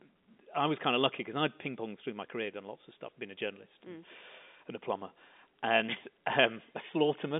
I was kind of lucky because I'd ping ponged through my career, done lots of stuff, been a journalist and, mm. and a plumber, and um, a slaughterman.